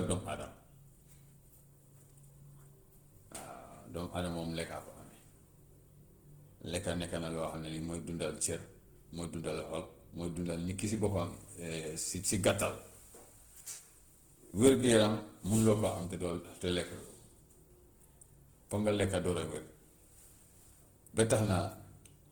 doomu adama waaw doomu adama moom lekk a ko ame. Lekk nekk na loo xam ne ni mooy dundal cër, mooy dundal xol, mooy dundal nit ki si boppam si si gàttal. Wér-gu-yaram munu loo koo am te doo te lekku loo, foog nga lekka doog a wér. Ba tax na